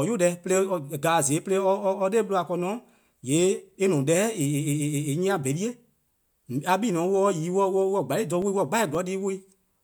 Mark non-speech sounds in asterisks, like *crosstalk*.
'yu deh *hesitation* :g;aa'e: zeen 'de *hesitation* or 'ye :dha 'bluhba ken :ne, :yee' eh no deh *hesitation* :nyi-a :bhorlie', *hesitation* a 'bei' on :se 'de 'yi 'i *hesitation* on :se-' :dha 'sluh 'wluh 'i, on :se 'gbaezorn 'i 'wluh 'i,